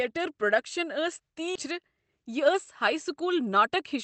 Theatre production ٲس تیٖژ ہیچھرٕ۔ یہ ٲس ہایی سکول ناٹک ہِش